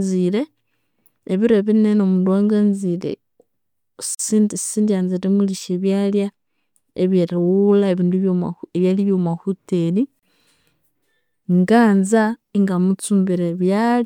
Ebiro ebinene omundu oyanganzire sindi sindyanza erimulisya ebyalya ebyerighulha, ebyalya ebyomwahuteri, nganza ingamutsumbira ebyalya